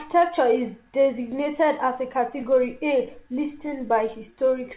architecture is designated as a Category 'A' listing by Historic